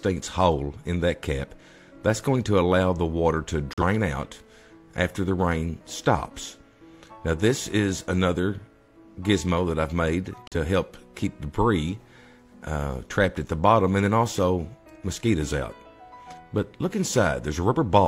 hole in that cap that's going to allow the water to drain out after the rain stops. Now, this is another gizmo that I've made to help keep debris uh, trapped at the bottom and then also mosquitoes out. But look inside, there's a rubber ball.